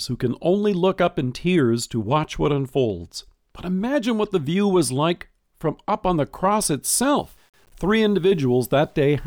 who can only look up in tears to watch what unfolds. But imagine what the view was like from up on the cross itself. Three individuals that day